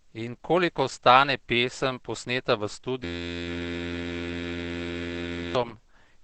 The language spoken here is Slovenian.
In koliko stane pesem, posneta v studiu,